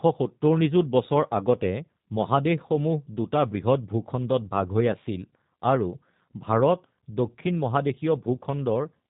২৭০ নিযুত বছৰ আগতে, মহাদেশসমূহ দুটা বৃহৎ ভূখণ্ডত ভাগ হৈ আছিল আৰু ভাৰত দক্ষিণ মহাদেশীয় ভূখণ্ডৰ